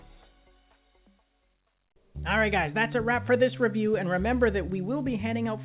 Alright guys, that's a wrap for this review, and remember that we will be handing out